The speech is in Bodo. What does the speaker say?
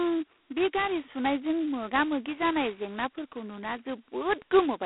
बे गारि सुनायजों मोगामोगि जानाय जेंनाफोरखौ नुना जोबोद गोमोबाय!